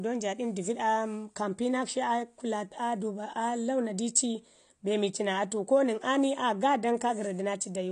don jaaɗin dəviɗ ka mpi naa akshi aa kula aa duba aa launa dii ci be mii ci naa atu ko nən aa ni aa gaadan ku gərradu naaci da